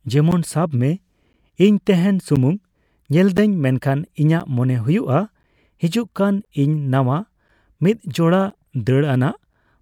ᱡᱮᱢᱚᱱ ᱥᱟᱵᱢᱮ, ᱤᱧ ᱛᱮᱦᱮᱧ ᱥᱩᱢᱩᱝ ᱧᱮᱞᱮᱫᱟᱹᱧ, ᱢᱮᱱᱠᱷᱟᱱ ᱤᱧᱟᱹᱜ ᱢᱚᱱᱮ ᱦᱩᱭᱩᱜᱼᱟ ᱦᱮᱡᱩᱜᱠᱟᱱ ᱤᱧ ᱱᱟᱣᱟ ᱢᱤᱫᱡᱚᱲᱟ ᱫᱟᱹᱲᱟᱱᱟᱜ